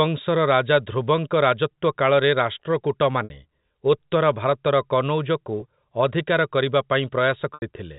ବଂଶର ରାଜା ଧ୍ରୁବଙ୍କ ରାଜତ୍ୱକାଳରେ ରାଷ୍ଟ୍ରକୂଟମାନେ ଉତ୍ତରଭାରତର କନୌଜକୁ ଅଧିକାର କରିବା ପାଇଁ ପ୍ରୟାସ କରିଥିଲେ ।